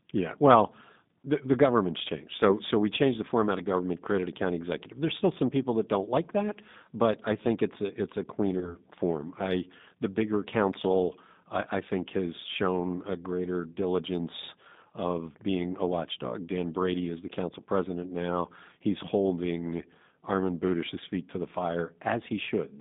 Yeah. Well, the, the, government's changed. So, so we changed the format of government, created a county executive. There's still some people that don't like that, but I think it's a, it's a cleaner form. I, the bigger council, I, I think, has shown a greater diligence of being a watchdog. Dan Brady is the council president now. He's holding Armond Budish's feet to the fire, as he should.